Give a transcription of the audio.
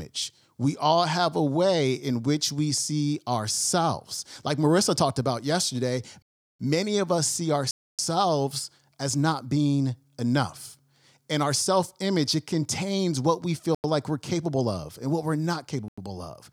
image we all have a way in which we see ourselves. Like Marissa talked about yesterday, many of us see ourselves as not being enough. And our self image, it contains what we feel like we're capable of and what we're not capable of,